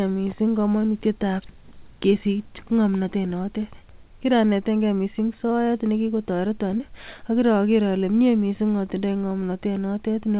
missing komonutiet ab kesich ngomnotet notet. Kiranetengee missing soet nekikotoreton am kirokeer ale myee missing atindoi ng'omnotet note